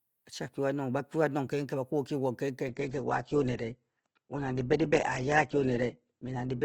da chi a kyu kanong ba kwju kanong nke nke ba a kwungh o e kye wo nke nke nke nke wo a a kye oned, wo nang dyibe dyibe a a jade a-kye oned e mme nang dyibe